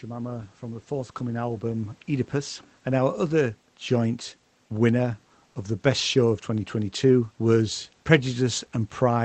Mama from the forthcoming album Oedipus. And our other joint winner of the best show of 2022 was Prejudice and Pride